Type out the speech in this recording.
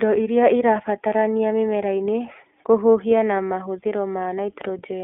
iria ĩrabatarania mĩmera-inĩ, kũhuhia na mahũthĩro ma naitrojeni